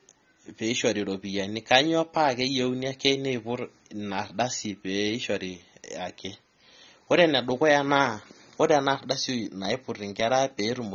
piishori iropiani kainyoo paa keyieu ake neiput ina ardasi peeishori ake Ore enedukuya naa ore ena ardasi naiput inkera peetumokini